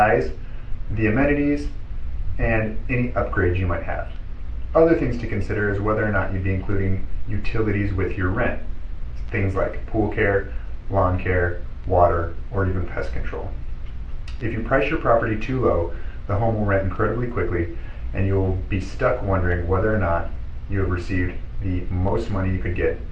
size, the amenities, and any upgrades you might have. Other things to consider is whether or not you'd be including utilities with your rent, things like pool care, lawn care, water, or even pest control. If you price your property too low, the home will rent incredibly quickly and you'll be stuck wondering whether or not you have received the most money you could get